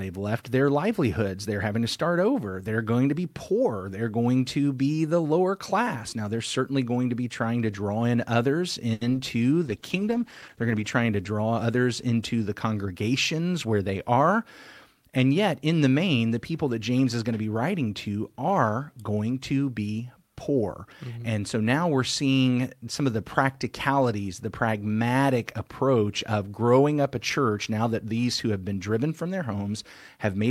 they've left their livelihoods, they're having to start over, they're going to be poor, they're going to be the lower class. Now, they're certainly going to be trying to draw in others into the kingdom, they're going to be trying to draw others into the congregations where they are. And yet, in the main, the people that James is going to be writing to are going to be poor. Mm-hmm. And so now we're seeing some of the practicalities, the pragmatic approach of growing up a church now that these who have been driven from their homes have made